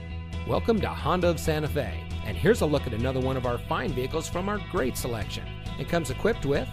Welcome to Honda of Santa Fe, and here's a look at another one of our fine vehicles from our great selection. It comes equipped with